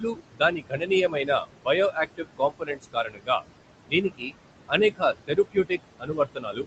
దాని ఘణనీయమైన bioactive components కారణంగా దీనికి అనేక థెరప్యూటిక్ అనువర్తనాలు ఉన్నాయి.